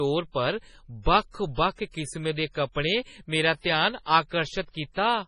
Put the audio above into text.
Store पर बक्ख-बक्ख किसमें दे कपड़ें मेरा ध्यान आकर्शत कीता!